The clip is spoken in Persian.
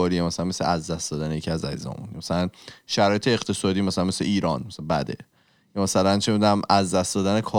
مثلا مثل از دست دادن یکی از عزیزامون مثلا شرایط اقتصادی مثلا مثل ایران مثلا بده یا مثلا چه میدونم از دست دادن